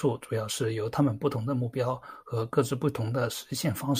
处主要是由他们不同的目标和各自不同的实现方